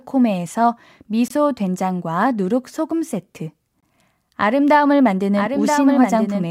마르코메에서 미소 된장과 누룩 소금 세트. 아름다움을 만드는 우신 화장품에서